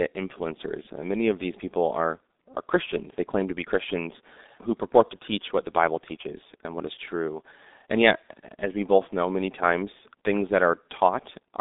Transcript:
influencers. Uh, many of these people are are Christians. They claim to be Christians who purport to teach what the Bible teaches and what is true. And yet, as we both know, many times things that are taught are